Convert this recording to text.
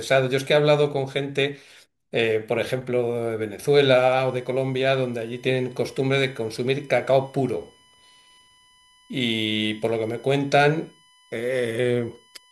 procesado. Yo es que he hablado con gente eh, por ejemplo, de Venezuela o de Colombia, donde allí tienen costumbre de consumir cacao puro. Y por lo que me cuentan, eh,